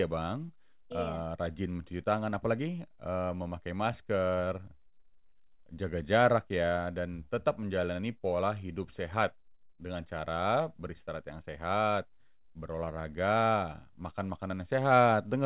ya bang iya. uh, rajin mencuci tangan apalagi uh, memakai masker jaga jarak ya dan tetap menjalani pola hidup sehat dengan cara beristirahat yang sehat berolahraga makan makanan yang sehat dengar